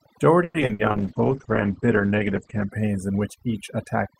Dougherty and Young both ran bitter, negative campaigns in which each attacked